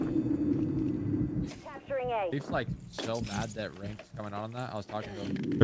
like so mad that rank's coming on that. I was talking to him.